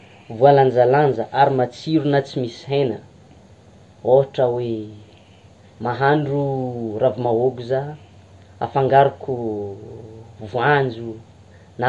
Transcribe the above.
voalanjalanja ary matsiro na tsy misy hena, ôhatra hoe: mahandro ravi-mahôgo za afangaroko voanjo na